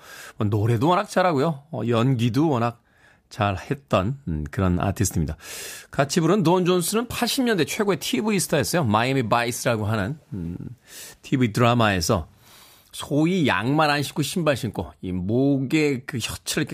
뭐, 노래도 워낙 잘하고요. 어, 연기도 워낙 잘 했던 음, 그런 아티스트입니다. 같이 부른 돈 존스는 80년대 최고의 TV 스타였어요. 마이애미 바이스라고 하는 TV 음, 드라마에서 소위 양말 안 신고 신발 신고 이 목에 그 혀를 이렇게